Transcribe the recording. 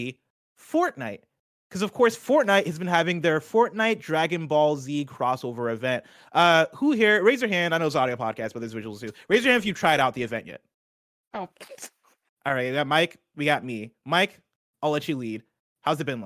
be Fortnite. Because of course, Fortnite has been having their Fortnite Dragon Ball Z crossover event. Uh, who here? Raise your hand. I know it's audio podcast, but there's visuals too. Raise your hand if you tried out the event yet. Oh. All right, we got Mike. We got me. Mike, I'll let you lead. How's it been